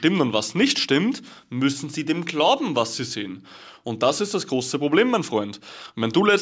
stimmt und was nicht stimmt, müssen sie dem glauben, was sie sehen. Und das ist das große Problem, mein Freund. Und wenn du letzten